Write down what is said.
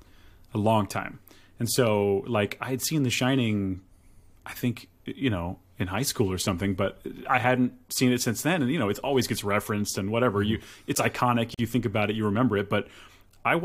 a long time. And so, like, I had seen The Shining, I think, you know, in high school or something, but I hadn't seen it since then. And, you know, it always gets referenced and whatever. Mm-hmm. You, it's iconic. You think about it, you remember it. But I